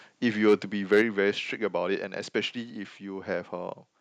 if you were to be very very strict about it and especially if you have